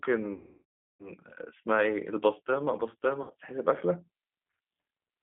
ممكن اسمها ايه البسطرمة بسطرمة تتحسب أكلة